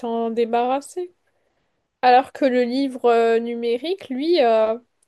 t'en débarrasser. Alors que le livre euh, numérique, lui, euh,